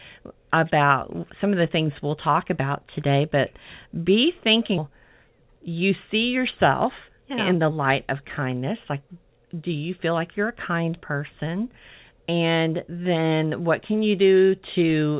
about some of the things we'll talk about today, but be thinking you see yourself yeah. in the light of kindness. Like, do you feel like you're a kind person? And then what can you do to